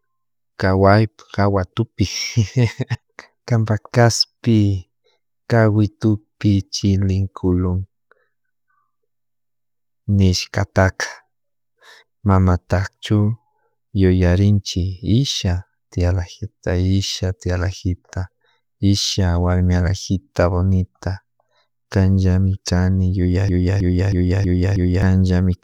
kaway kawatupik kampa kaspi kawitupi chilinkulun nishka taka mamatachu yuyarinchik isha tia aljita, asha tia alajita, isha warmi alajita bonita kanllami kani yuyashkapa kan llami